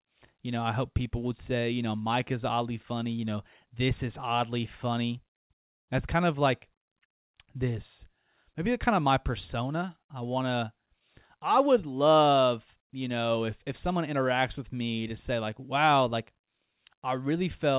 You know, I hope people would say, you know, Mike is oddly funny, you know, this is oddly funny. That's kind of like this. Maybe kind of my persona. I want to I would love, you know, if if someone interacts with me to say like, wow, like I really felt